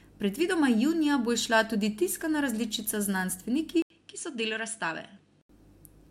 Predvidoma junija bo izšla tudi tiskana različica z znanstveniki, ki so del razstave.